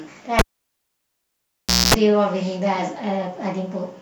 then day all raining then I I I didn't put